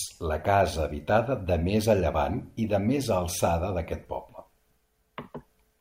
la casa habitada de més a llevant i de més alçada d'aquest poble.